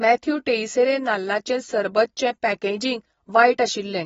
Matthew Teixeira नाल्लाचें सरबत चें पॅकेजींग वायट आशिल्लें.